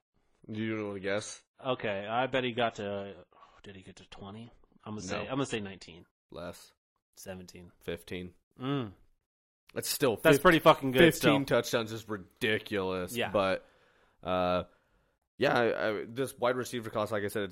Do you want to guess? Okay, I bet he got to. Did he get to 20? I'm gonna say I'm gonna say 19, Less. 17. 15. Mm. still That's pretty fucking good. 15 still. touchdowns is ridiculous. Yeah. But uh, yeah, I, I, this wide receiver class, like I said, it's